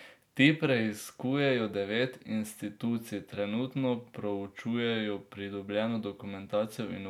Ti preiskujejo devet institucij, trenutno proučujejo pridobljeno dokumentacijo in